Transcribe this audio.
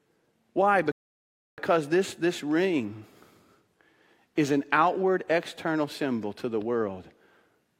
Why? Because this, this ring is an outward, external symbol to the world